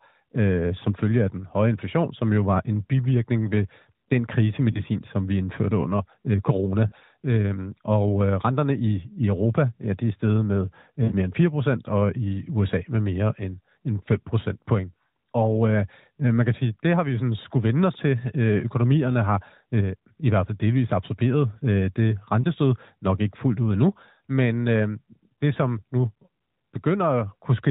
øh, som følge af den høje inflation, som jo var en bivirkning ved den krisemedicin, som vi indførte under øh, corona. Øhm, og øh, renterne i, i Europa, ja, de er steget med øh, mere end 4%, og i USA med mere end, end 5 procentpoint. Og øh, man kan sige, det har vi sådan skulle vende os til. Øh, økonomierne har øh, i hvert fald delvist absorberet øh, det rentestød, nok ikke fuldt ud endnu, men øh, det, som nu begynder at kunne